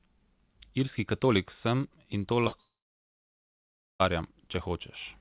Irski katolik sem, in to lahko poudarjam, če hočeš.